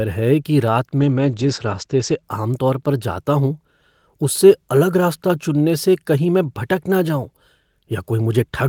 है कि रात में मैं जिस रास्ते से आम तौर पर जाता हूँ, उससे अलग रास्ता चुनने से कहीं मैं भटक न जाऊं या कोई मुझे ठग